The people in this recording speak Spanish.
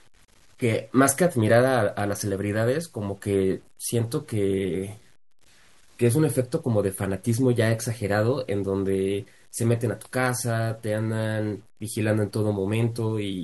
que más que admirar a, a las celebridades, como que siento que, que es un efecto como de fanatismo ya exagerado, en donde se meten a tu casa, te andan vigilando en todo momento y,